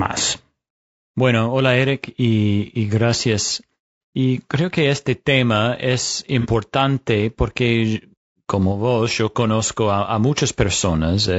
más? Bueno, hola Eric y, gracias. Y creo que este tema es importante porque, como vos, yo conozco a, a muchas personas, eh,